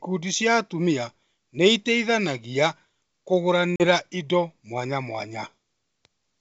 Ikundi cia atumia nĩiteithanagia kũgũranĩra indo mwanya mwanya